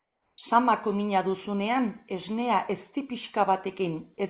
Samako mina duzunean esnea ezti pixka batekin